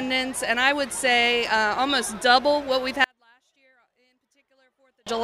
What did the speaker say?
attendance, and I would say uh, almost double what we've had last year, uh, in particular, 4th of